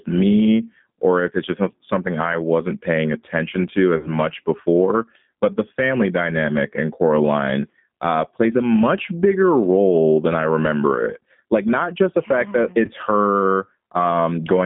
me or if it's just something I wasn't paying attention to as much before. But the family dynamic in Coraline uh, plays a much bigger role than I remember it. Like not just the yeah. fact that it's her um, going